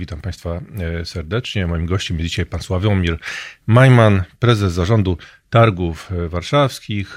Witam Państwa e, serdecznie. Moim gościem jest dzisiaj pan Sławomir Majman, prezes zarządu targów e, warszawskich,